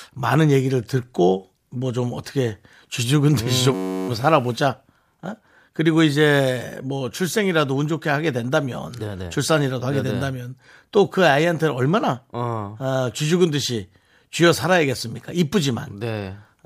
많은 얘기를 듣고 뭐 좀 어떻게 쥐죽은듯이 음. 좀 살아보자. 어? 그리고 이제 뭐 출생이라도 운 좋게 하게 된다면 네네. 네. 출산이라도 하게 네네. 네. 된다면 또 그 아이한테 얼마나 어. 어, 쥐죽은 듯이 쥐어 살아야겠습니까? 이쁘지만. 네.